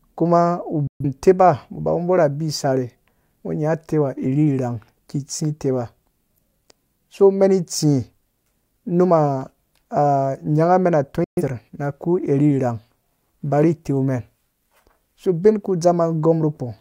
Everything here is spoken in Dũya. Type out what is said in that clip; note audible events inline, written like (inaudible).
kuma ubɛn uteba mboi ba wumbo rha bi isarhe ngu nyã uteu ha irhrang ki tsi teu ha so man itsi inum (hesitation) anyango men atɔ itserh na kũ irhinrang ba ni teu mɛn so bĩn ku dzaam angɔm ku kpɔa